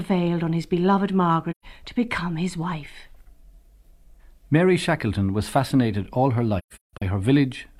prevailed on his beloved Margaret to become his wife. Mary Shackleton was fascinated all her life by her village